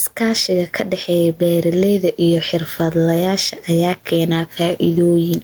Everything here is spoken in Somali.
Iskaashiga ka dhexeeya beeralayda iyo xirfadlayaasha ayaa keena faa'iidooyin.